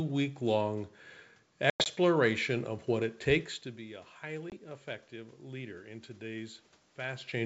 week long exploration of what it takes to be a highly effective leader in today's fast